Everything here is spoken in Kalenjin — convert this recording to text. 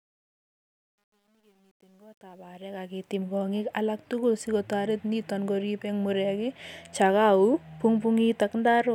cheyieme kotab ngokenik yemiten kootab areek ak itiim kong'ik alak tugul sikotoret niton koriip en murek, chagau, bungbungit ak ndarok.